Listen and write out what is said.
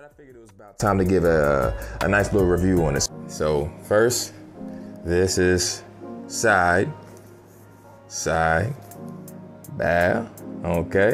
I figured it was about time to give a, a nice little review on this. So first, this is side, side, bow, okay,